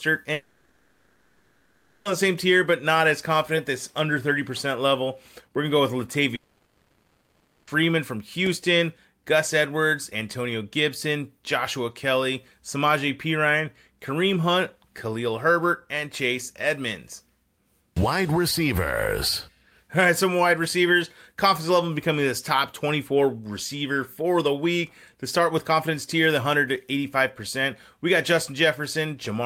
and in the same tier, but not as confident, this under 30% level. We're going to go with Latavius Freeman from Houston, Gus Edwards, Antonio Gibson, Joshua Kelley, Samaje Perine, Kareem Hunt, Khalil Herbert, and Chase Edmonds. Wide receivers. All right, some wide receivers. Confidence level becoming this top 24 receiver for the week. To start with confidence tier, the 100 to 85%. We got Justin Jefferson, Ja'Marr